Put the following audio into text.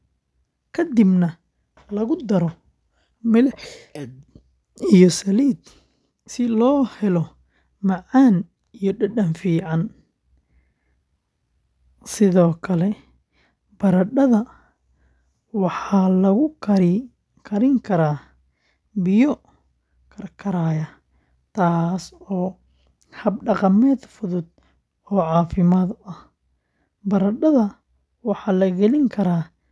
kadibna lagu daro milix iyo saliid si loo helo macaan iyo dhadhan fiican. Sidoo kale, baradhada waxaa lagu kari karaa biyo karkaraya, taasoo ah hab dhaqameed fudud oo caafimaad leh; baradhada waxaa la gelin karaa